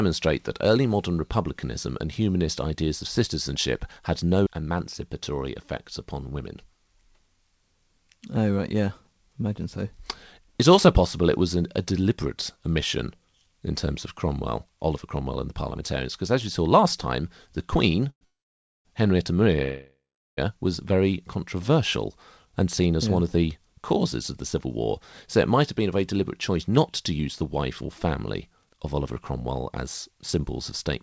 demonstrate that early modern republicanism and humanist ideas of citizenship had no emancipatory effects upon women. Oh right, yeah, imagine so. It's also possible it was an, a deliberate omission in terms of Cromwell, Oliver Cromwell, and the parliamentarians, because as you saw last time, the Queen Henrietta Maria was very controversial and seen as yeah. one of the causes of the Civil War. So it might have been a very deliberate choice not to use the wife or family of Oliver Cromwell as symbols of state